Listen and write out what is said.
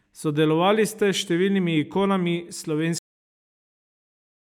Sodelovali ste s številnimi ikonami slovenskega